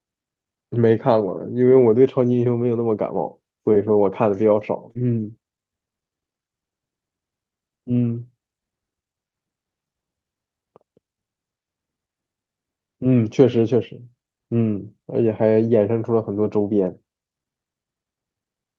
没看过了因为我对超级英雄没有那么感冒，所以说我看的比较少。嗯嗯嗯，确实确实，嗯，而且还衍生出了很多周边